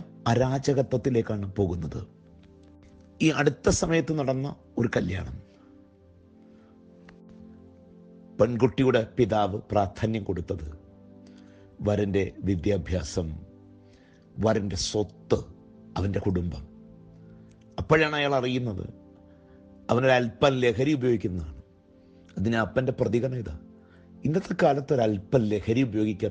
അരാജകത്വത്തിലേക്കാണ് പോകുന്നത് ഈ അടുത്ത സമയത്ത് നടന്ന ഒരു കല്യാണം പെൺകുട്ടിയുടെ പിതാവ് പ്രാധാന്യം കൊടുത്തത് വരൻ്റെ വിദ്യാഭ്യാസം വരൻ്റെ സ്വത്ത് അവൻ്റെ കുടുംബം അപ്പോഴാണ് അയാൾ അറിയുന്നത് അവനൊരൽപ്പം ലഹരി ഉപയോഗിക്കുന്നതാണ് അതിന് അപ്പൻ്റെ പ്രതികരണം ഇതാ ഇന്നത്തെ കാലത്ത് ഒരൽപ്പം ലഹരി ഉപയോഗിക്കാത്തത്